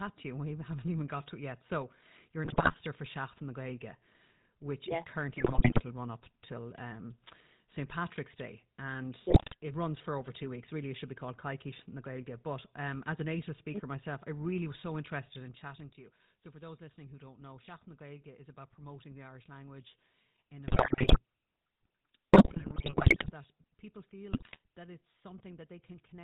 chat to you, and we haven't even got to it yet. So you're an ambassador for Seachtain na Gaeilge, which yes. is currently running, which will run up till um, St Patrick's Day, and it runs for over two weeks. Really, it should be called Coicís na Gaeilge. But um, as a native speaker myself, I really was so interested in chatting to you. So, for those listening who don't know, Seachtain na Gaeilge is about promoting the Irish language in a very open and real way so that people feel that it's something that they can connect